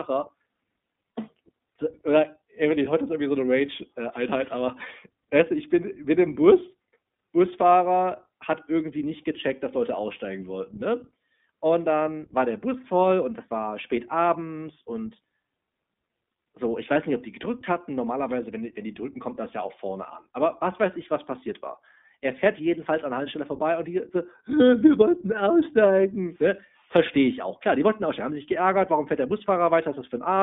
einfacher. Oder, Evelyn, heute ist irgendwie so eine Rage-Einheit, äh, aber, weißt du, ich bin, bin im Bus Busfahrer hat irgendwie nicht gecheckt, dass Leute aussteigen wollten, ne? Und dann war der Bus voll und das war spät abends und so, ich weiß nicht, ob die gedrückt hatten. Normalerweise, wenn, wenn die drücken, kommt das ja auch vorne an. Aber was weiß ich, was passiert war. Er fährt jedenfalls an der Haltestelle vorbei und die so, wir wollten aussteigen. Ne? Verstehe ich auch. Klar, die wollten aussteigen, haben sich geärgert, warum fährt der Busfahrer weiter, ist das für ein Arsch?